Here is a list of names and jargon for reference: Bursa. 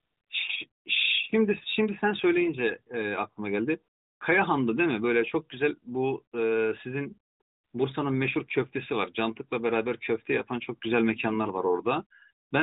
Ş- Şimdi şimdi sen söyleyince e, aklıma geldi. Kayahan'da değil mi? Böyle çok güzel bu e, sizin Bursa'nın meşhur köftesi var. Cantık'la beraber köfte yapan çok güzel mekanlar var orada.